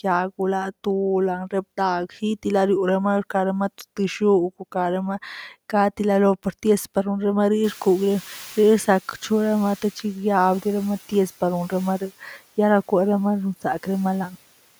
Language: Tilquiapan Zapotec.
yag wlato wlan rebdaləyitila ronrema raromato teshiu okokarema katela por ties xonxemaxirkwo xiksak torecha gyal araweti sparon ronrem yara kore maxon dakre malaa.